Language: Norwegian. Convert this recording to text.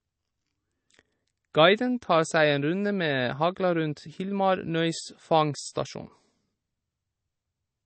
Guiden tar seg en runde med hagla rundt Hilmar Nøis' fangststasjon.